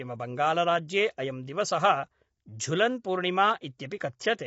पश्चिमबङ्गालराज्ये अयं दिवसः झुलन् पूर्णिमा इत्यपि कथ्यते।